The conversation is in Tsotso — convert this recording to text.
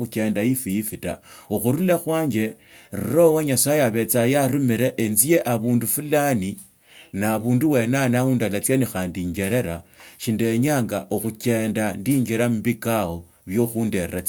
khuchenda huihui tawe. Okhurula khwanje roho wa nyasaye abatsea urumile enzie abundu fulani na abundu wene yaho wa ndalatsia nakhandi enjerelaa. Shindeanyanga okhurhenda nindii injila mubikao